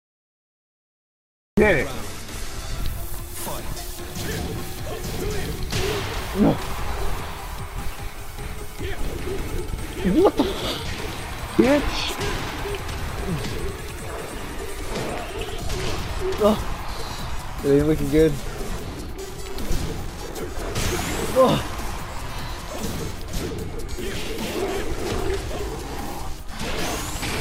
get it. No. What the Bitch! Oh, it ain't looking good. I